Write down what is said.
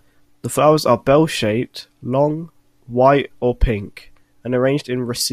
The flowers are bell-shaped, long, white or pink, and arranged in